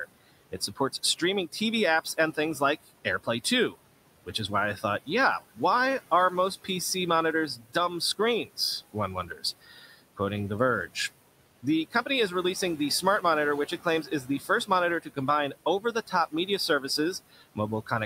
It supports streaming TV apps and things like AirPlay 2, which is why I thought, yeah, why are most PC monitors dumb screens? One wonders. Quoting The Verge. The company is releasing the Smart Monitor, which it claims is the first monitor to combine over the top media services, mobile connectivity,